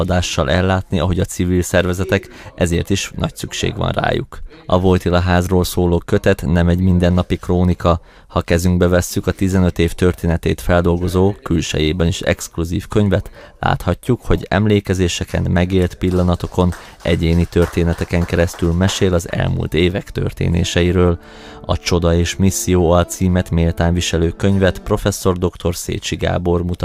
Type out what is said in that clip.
odaadással ellátni, ahogy a civil szervezetek, ezért is nagy szükség van rájuk. A Voltila házról szóló kötet nem egy mindennapi krónika, ha kezünkbe vesszük a 15 év történetét feldolgozó, külsejében is exkluzív könyvet, láthatjuk, hogy emlékezéseken, megélt pillanatokon, egyéni történeteken keresztül mesél az elmúlt évek történéseiről. A Csoda és Misszió címet méltán viselő könyvet professzor dr. Szécsi Gábor